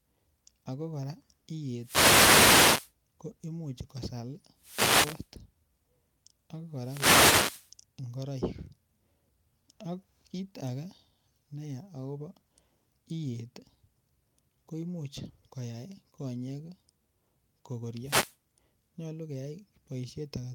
ako kora iyet ii ko imuch kosal kot ako kora kochom ingoroik, ak kit ake neya akopo iyet koimuch koyai konyek kokorio nyolu keyai boisiet